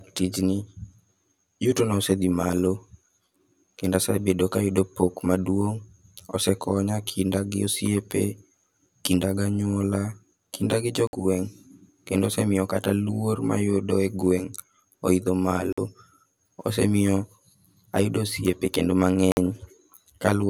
tijni, yutona osedhi malo kendo asebet kayudo pok maduong', osekonya ekinda gosiepe, ekinda ganyuola. Kinda gi jogweng' kendo osemiyo kata luor mayud egweng' oidho malo. Osemiyo ayudo osiepe kendo mang'eny kaluwore